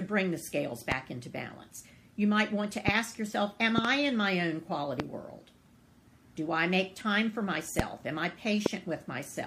bring the scales back into balance. You might want to ask yourself, am I in my own quality world? Do I make time for myself? Am I patient with myself?